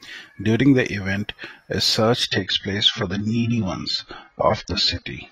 During the event, a search takes place for the needy ones of the city.